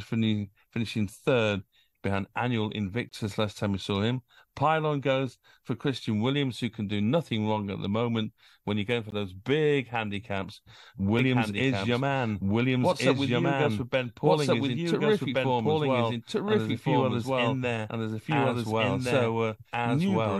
finishing, finishing third behind annual Invictus last time we saw him. Pylon goes for Christian Williams, who can do nothing wrong at the moment when you're going for those big handicaps. Williams is your man. What's up with you? Goes for Ben Pauling, is in terrific form as well. And there's a few others in there as well. So, uh, Newbury,